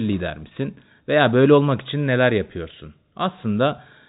lider misin veya böyle olmak için neler yapıyorsun? Aslında